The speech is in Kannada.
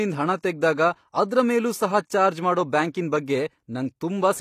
ಹಣ ತೆಗ್ದಾಗ ಅದ್ರ ಮೇಲೂ ಸಹ ಚಾರ್ಜ್ ಮಾಡೋ ಬ್ಯಾಂಕಿನ್ ಬಗ್ಗೆ ನಂಗ್ ತುಂಬಾ